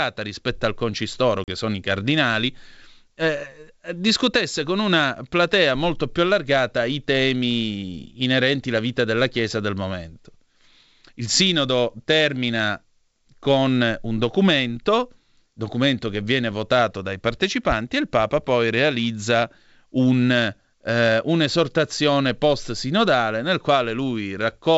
rispetto al concistoro che sono i cardinali, eh, discutesse con una platea molto più allargata i temi inerenti alla vita della Chiesa del momento. Il sinodo termina con un documento, documento che viene votato dai partecipanti e il Papa poi realizza un, eh, un'esortazione post-sinodale nel quale lui